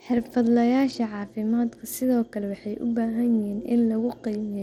Xirfadlayaasha caafimaadka sidoo kale waxay u baahan yihiin in lagu qiimeeyo